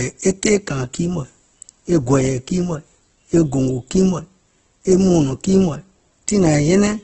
e keì kȧȧìŋ kii mɔ̀ɛ̀, e gɔ̀ɔ̀yɛ̀ kii mɔ̀ɛ̀, e gòngò kii mɔ̀ɛ̀, e mɔ̀ɔ̀nɔ̀ŋ kii mɔ̀ɛ̀, tiŋ nàŋ nyɛnɛŋ